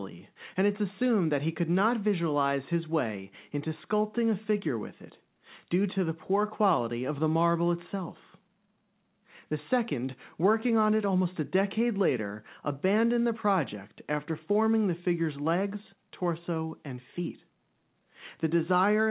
and it's assumed that he could not visualize his way into sculpting a figure with it, due to the poor quality of the marble itself. The second, working on it almost a decade later, abandoned the project after forming the figure's legs, torso, and feet. The desire